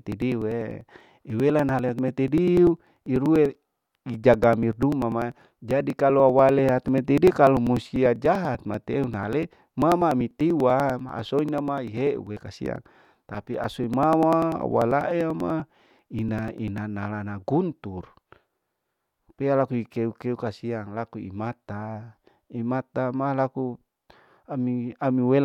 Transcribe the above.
mitidiuee, imelanhale metediu irue ijaga merdu mama, jadi kalau wale hatu metidiue kalau musia jahat mateu ina hale mama ami tiu waa asoina maiiheu ekasiang. tapi asoi mama awala eu ma ina inana halana kontu ria laku ikeu keu kasiang laku imatta, imatta ma laku ami ami wela